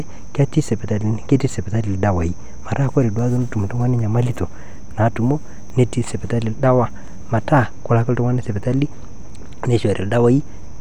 ketii sipitali irdawaii pataa kore duake tenetum ltungani inyamalito naatumo netii sipitali ildawa pataa kelo ake ltungani sipitali neishori ldawaii